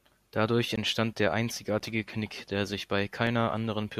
Dadurch entstand der einzigartige Knick, der sich bei keiner anderen